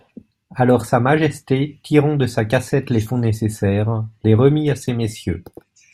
Alors Sa Majesté, tirant de sa cassette les fonds nécessaires, les remit à ces messieurs.